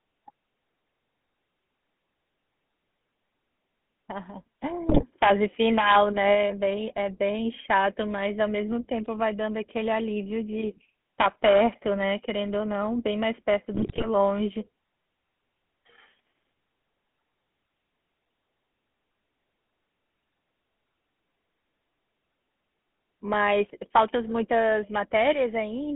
Fase final, né? Bem, é bem chato, mas ao mesmo tempo vai dando aquele alívio de estar perto, né? Querendo ou não, bem mais perto do que longe. Mas faltas muitas matérias ainda?